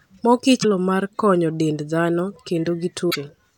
Mor kich nyalo mar konyo dend dhano kedo gi tuoche.